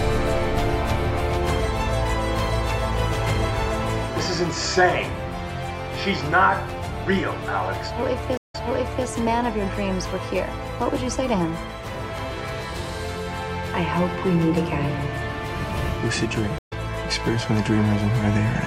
This is insane. She's not real, Alex. Well, if this man of your dreams were here, what would you say to him? I hope we meet again. Lucid dreams. Experience when the dreamers and where they are in